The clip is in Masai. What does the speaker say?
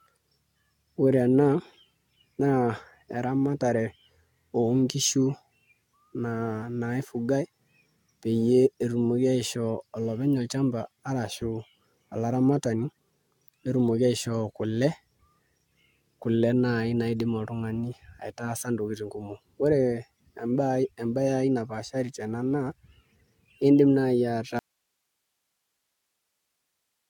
Ore ena naa eramatare oonkishu naifugai peyie etumoki aishoo olopeny olchamba arashu olaramatani netumoki aishoo kule, kule naai naidim oltung'ani aitaasa ntokitin kumok, ore embaye aai napaashari tena naa iindim naai ataa